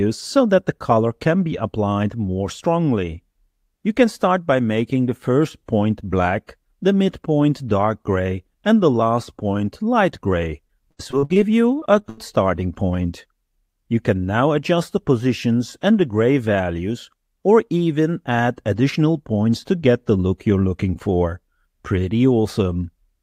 so that the color can be applied more strongly. You can start by making the first point black, the midpoint dark gray, and the last point light gray. This will give you a good starting point. You can now adjust the positions and the gray values or even add additional points to get the look you're looking for. Pretty awesome.